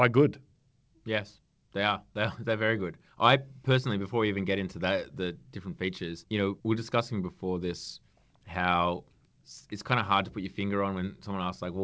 quite good. Yes. They are. They are. They're very good. I personally, before we even get into that, the different features, you know, we're discussing before this how it's kind of hard to put your finger on when someone asks like, well,